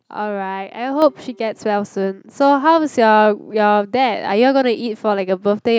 alright I hope she gets well soon so how's your your dad are you all going to eat for like a birthday